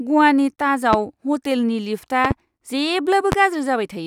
ग'वानि ताजआव ह'टेलनि लिफ्टआ जेब्लाबो गाज्रि जाबाय थायो!